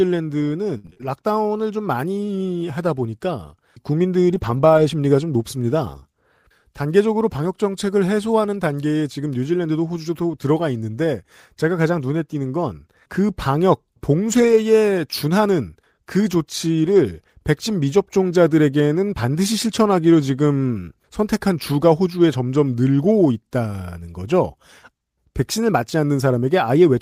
뉴질랜드는 락다운을 좀 많이 하다 보니까 국민들이 반발 심리가 좀 높습니다. 단계적으로 방역 정책을 해소하는 단계에 지금 뉴질랜드도 호주도 들어가 있는데 제가 가장 눈에 띄는 건 그 방역 봉쇄에 준하는 그 조치를 백신 미접종자들에게는 반드시 실천하기로 지금 선택한 주가 호주에 점점 늘고 있다는 거죠. 백신을 맞지 않는 사람에게 아예 외출